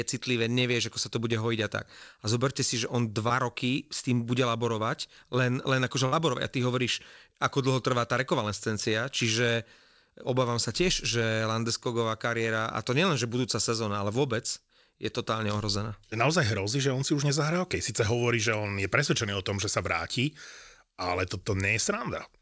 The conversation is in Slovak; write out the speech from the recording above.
je citlivé, nevieš, ako sa to bude hojiť a tak. A zoberte si, že on dva roky s tým bude laborovať, len, len akože laborovať. A ty hovoríš, ako dlho trvá tá rekovalescencia, čiže obávam sa tiež, že Landeskogová kariéra, a to nielen, že budúca sezóna, ale vôbec, je totálne ohrozená. Naozaj hrozí, že on si už nezahrá hokej. Sice hovorí, že on je presvedčený o tom, že sa vráti, ale toto nie je sranda.